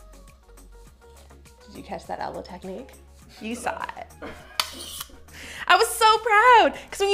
Did you catch that elbow technique? You saw it. I was so proud because when